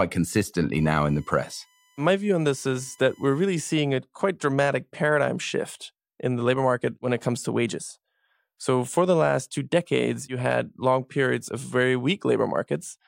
quite consistently now in the press. My view on this is that we're really seeing a quite dramatic paradigm shift in the labor market when it comes to wages. So, for the last two decades, you had long periods of very weak labor markets